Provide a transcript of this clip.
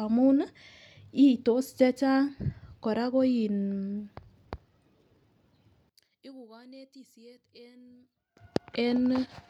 amun nii itos chechang Koraa ko iin iku konetishet